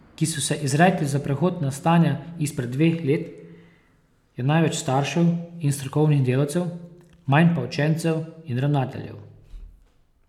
ki so se izrekli za prehod na stanje izpred dveh let, je največ staršev in strokovnih delavcev, manj pa učencev in ravnateljev.